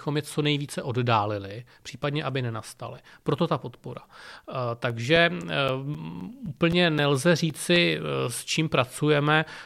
je co nejvíce oddálili, případně aby nenastaly. Proto ta podpora. Eh, takže eh, úplně nelze říci, eh, s čím pracujeme.